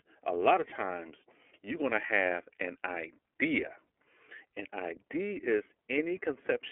a lot of times you're going to have an idea an idea is any conception